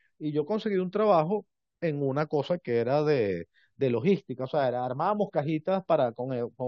Y yo conseguí un trabajo en una cosa que era de, de logística, o sea, era- armábamos cajitas para, con, eh,